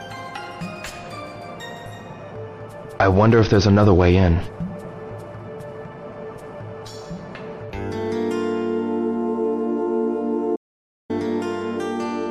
I wonder if there's another way in.